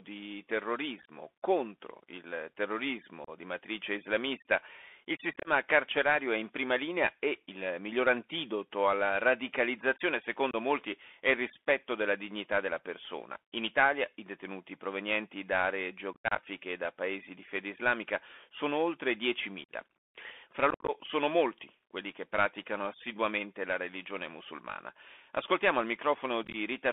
di terrorismo, contro il terrorismo di matrice islamista. Il sistema carcerario è in prima linea e il miglior antidoto alla radicalizzazione secondo molti è il rispetto della dignità della persona. In Italia i detenuti provenienti da aree geografiche e da paesi di fede islamica sono oltre 10.000. Fra loro sono molti quelli che praticano assiduamente la religione musulmana. Ascoltiamo al microfono di Rita